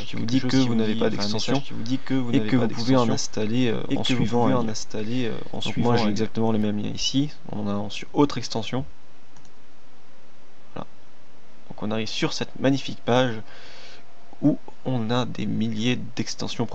quelque chose qui vous dit enfin un message qui vous dit que vous n'avez pas d'extension et que vous pouvez en installer en suivant un lien donc moi j'ai exactement le même lien ici on en a sur autre extension on arrive sur cette magnifique page où on a des milliers d'extensions